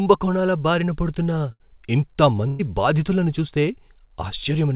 కుంభకోణాల బారిన పడుతున్న ఇంత మంది బాధితులను చూస్తే ఆశ్చర్యమనిపిస్తుంది.